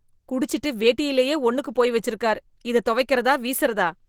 குடிச்சுட்டு வேட்டியிலயே ஒன்னுக்கு போய் வெச்சிருக்கார், இதை துவைக்கறதா, வீசறதா?